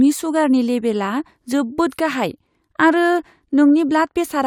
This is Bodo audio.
सुगारनि लेबेलआ जोबोद गाहाइ, आरो नोंनि ब्लाड प्रेसारआबो